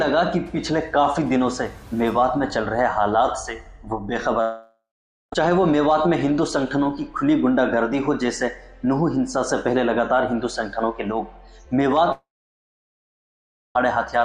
लगा कि पिछले काफ़ी दिनों से मेवात में चल रहे हालात से वो बेखबर चाहे वो मेवात में हिंदू संगठनों की खुली गुंडागर्दी हो जैसे नुह हिंसा से पहले लगातार हिंदू संगठनों के लोग मेवात दहाड़े हथियार